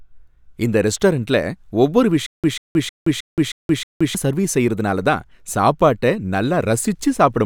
இந்த ரெஸ்டாரண்ட்ல ஒவ்வொரு சர்வீஸ் செய்யறதுனால தான் சாப்பாட்ட நல்லா ரசிச்சு சாப்பிட